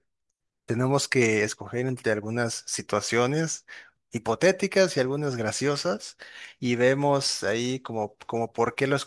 Tenemos que escoger entre algunas situaciones hipotéticas y algunas graciosas y vemos ahí como, como por qué lo